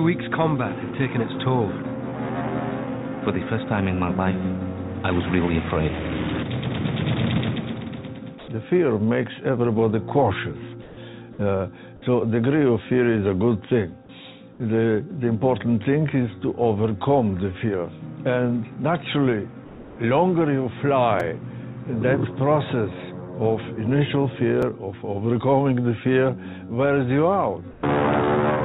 weeks' combat had taken its toll. For the first time in my life, I was really afraid. The fear makes everybody cautious. Uh, so degree of fear is a good thing. The, the important thing is to overcome the fear. And naturally, longer you fly, that process of initial fear, of overcoming the fear, wears you out.